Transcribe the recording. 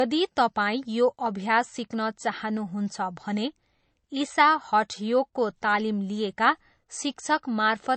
यदि तपाईँ यो अभ्यास सिक्न चाहनुहुन्छ भने ईशा हठयोगको तालिम लिएका शिक्षकमार्फत